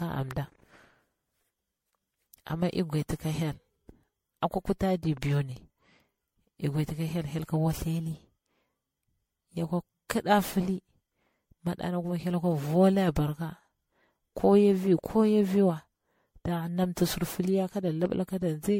a mda amma ik gwaditi ka hyol, akwa kutadir biu mi ik gwaditi ko hyel, hyel ki whathji li, yakwa kiɗa fili, madana kuma hyel kwa volayar barka, ko yafi ko yafiwa nda namti sur fili yoru kada libila kada ntsi